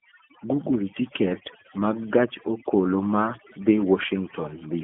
google tiket mag gach okoloma dhi Washington d.